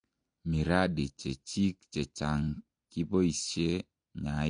Miradi chechik che chang kiboishe "nyayo"